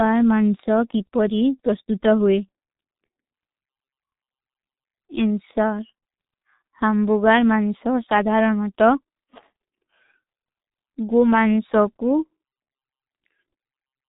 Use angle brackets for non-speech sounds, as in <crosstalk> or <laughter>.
ମାନ୍ସା କିପରୀ ପ୍ରସ୍ତୁତ ହୁଏ। <hesitation> ଏଂସର, ହାମ୍ବୋଗାର ମାନ୍ସା ସାଧାରାନ ହୋତା। ଗୋ ମାନ୍ସା କୁ <hesitation>